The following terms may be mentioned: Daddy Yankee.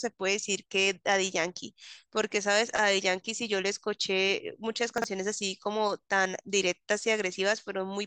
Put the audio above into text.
se puede decir que Daddy Yankee, porque sabes, a Daddy Yankee si yo le escuché muchas canciones así como tan directas y agresivas, fueron muy